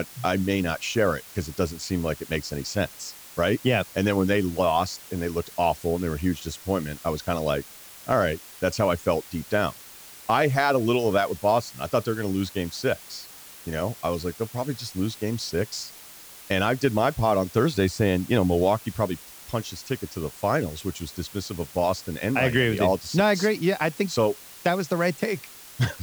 I may not share it because it doesn't seem like it makes any sense. Right. Yeah. And then when they lost and they looked awful and they were a huge disappointment, I was kind of like, all right, that's how I felt deep down. I had a little of that with Boston. I thought they were going to lose game six. You know, I was like, they'll probably just lose game six. And I did my pod on Thursday saying, you know, Milwaukee probably punched his ticket to the finals, which was dismissive of Boston and I agree with you. no, I agree. Yeah, I think so. That was the right take.